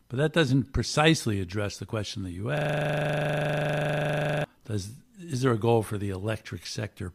But that doesn't precisely address the question that you does is there a goal for the electric sector